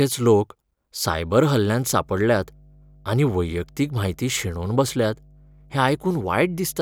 लोक सायबर हल्ल्यांत सांपडल्यात आनी वैयक्तीक म्हायती शेणोवन बसल्यात हें आयकून वायट दिसता